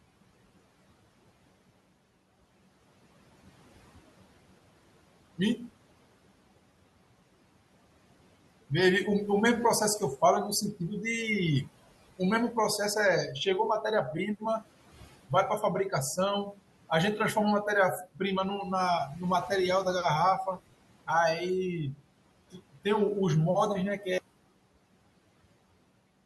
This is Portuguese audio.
Me- me- O, o mesmo processo que eu falo é no sentido de... O mesmo processo é, chegou matéria-prima, vai para a fabricação, a gente transforma a matéria-prima no, no material da garrafa, aí tem os modems, né, que é,